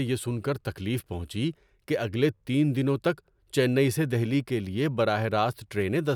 یہ سن کر تکلیف پہنچی کہ اگلے تین دنوں تک چنئی سے دہلی کے لیے براہ راست ٹرینیں